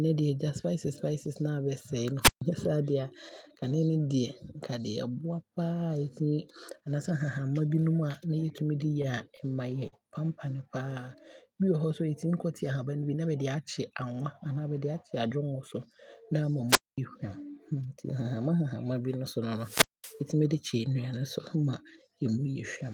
Nnɛ deɛ agya spieces spieces na aabɛsɛe no nnyɛ saa dea, kane no deɛ nka deɛ ɛboa paa a ɛtumi anaasɛ hamma binom a na yɛtumi de yɛ a na ɛma yɛn panpane paa. Bi wɔ hɔ a yɛtumi kɔ te ahabane bi na yɛde aakye anwa anaa bɛde aakye adwongo soma aama ayɛ hwam, nti nhahamma nhahamma bi no nso no yɛtumi nso de kye nnuane so ma ɛmu yɛ hwam.